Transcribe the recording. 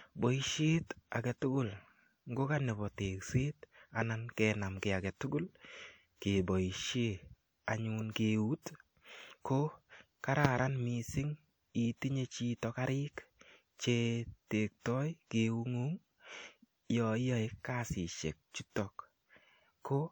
boishet agetugul ngoka nebo tekset anan kenam kiy agetugul keboishe anyun keut ko kararan mising itinye chito karik che tektoi eung'ung yo iyoe kasishek chutok ko